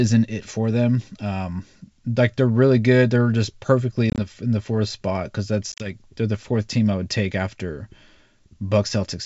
isn't it for them. Um, like they're really good. They're just perfectly in the in the fourth spot because that's like they're the fourth team I would take after Bucks, Celtics,